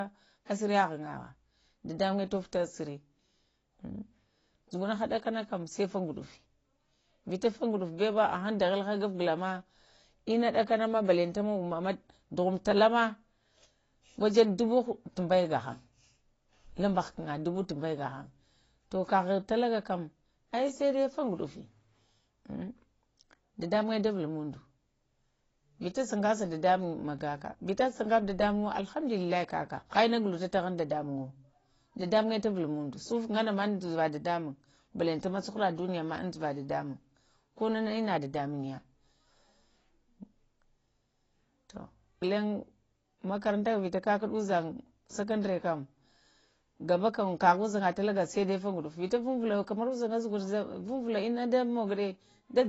asiriygha, ahdadamyr da fanta asərə zugunha ɗakanakam sai fa gudufə vita fagudufi bawaya ba agha daghilha gaf gula ma inna dakanama balantanama ma ɗbrumuka tala ma da jebe dubu tambaya gahaŋn labba afkana baba tambaya gahalə tu kaha talaga kam aə saldə fagudufi ah dadamuŋya da valuntan do vita sagasa dadamurym magaka vita sagabu dadamuŋwo na alhamdulillahə kaka ha inna guluta tahan dadamaŋwo, dadamuŋya tuvulmondo sufu gahama avala dadamaŋm balantanama cuharadunya ma avalada damuŋm kona ma əe ina dadamuŋm to ghulən kakaranta vita kakaɗa uzanŋ sakandriya kam gaba kam kaha ugega talayakam sai-dai fa gudafə, vita vunvulə, kamar uzanga zuguvə vunvula əna damogo ɗə da